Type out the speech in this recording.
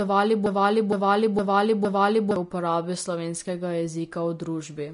Spoštovali uporabe slovenskega jezika v družbi.